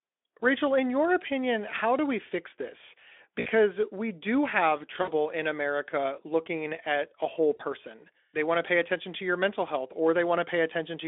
Rachel, in your opinion, how do we fix this? Because we do have trouble in America looking at a whole person. They want to pay attention to your mental health or they want to pay attention to